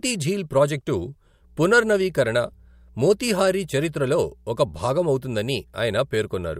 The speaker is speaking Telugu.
మోతీఝీల్ ప్రాజెక్టు పునర్ నవీకరణ మోతీహారీ చరిత్రలో ఒక భాగం అవుతుందని ఆయన పేర్కొన్నారు.